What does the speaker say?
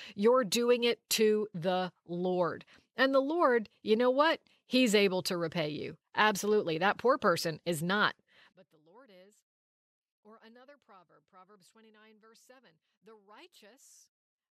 you're we're doing it to the Lord. And the Lord, you know what? He's able to repay you. Absolutely. That poor person is not, but the Lord is. Or another proverb, Proverbs 29, verse 7 the righteous,